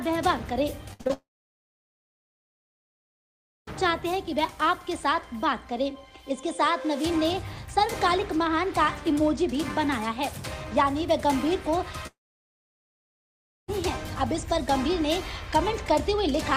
व्यवहार करे लोगों आप चाहते हैं कि वह आपके साथ बात करें इसके साथ नवीन ने सर्वकालिक महान का इमोजी भी बनाया है यानी वे गंभीर को रहे हैं अब इस पर गंभीर ने कमेंट करते हुए लिखा